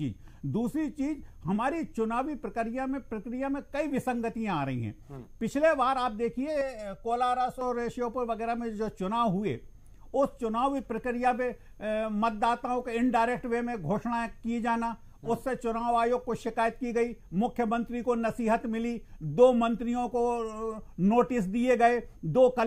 चीज दूसरी चीज हमारी चुनावी प्रक्रिया में प्रक्रिया में कई विसंगतियां आ रही हैं पिछले बार आप देखिए कोलारस और रेशियोपुर वगैरह में जो चुनाव हुए उस चुनावी प्रक्रिया में मतदाताओं के इनडायरेक्ट वे में घोषणाएं की जाना हाँ। उससे चुनाव आयोग को शिकायत की गई मुख्यमंत्री को नसीहत मिली दो मंत्रियों को नोटिस दिए गए दो